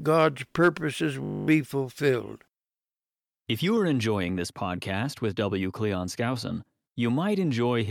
God's purposes will be fulfilled. If you are enjoying this podcast with W. Cleon Skousen, you might enjoy